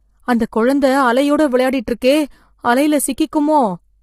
அந்த குழந்த அலையோட விளையாடிட்டு இருக்கே, அலையில சிக்கிக்குமோ?